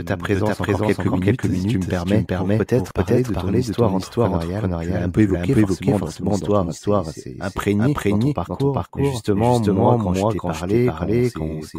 ta présence encore quelques minutes, si tu me permets, pour peut-être parler de ton histoire entrepreneuriale. Tu l'as un peu évoqué forcément dans ton histoire, c'est imprégné dans ton parcours. Mais justement, moi, quand je t'ai parlé, quand on,